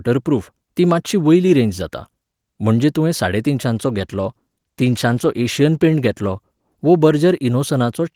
water proof, ती मातशी वयली रेंज जाता, म्हणजे तुवें साडेतिनशांचो घेतलो, तिनशांचो ऐशियन पेंट घेतलो, वो बर्जर इनोसनाचो